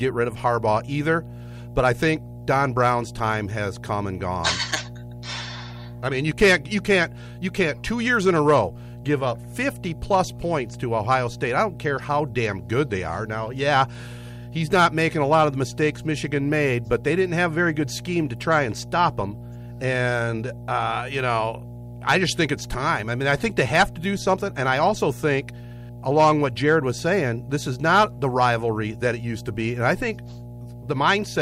get rid of Harbaugh either, but I think Don Brown's time has come and gone. I mean, you can't you can't you can't two years in a row give up 50 plus points to Ohio State. I don't care how damn good they are. Now, yeah, he's not making a lot of the mistakes Michigan made, but they didn't have a very good scheme to try and stop him. And uh, you know, I just think it's time. I mean, I think they have to do something, and I also think, along what Jared was saying, this is not the rivalry that it used to be, and I think the mindset